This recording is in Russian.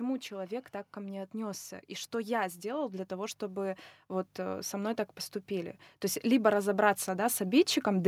человек так ко мне отнесся, и что я сделал для того, чтобы вот э, со мной так поступили. То есть, либо разобраться, да, с обидчиком,